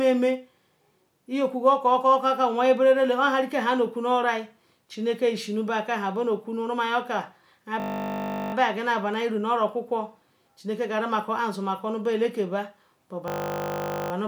ememe iyo kwaga okaka n-won yin bere le han riken nu oroyi chineke ishi nu ba aker eba yejina kwa nu ru min oka hanba yenbanu ehinba iru chineke garu colln xon rumuba ma ba banu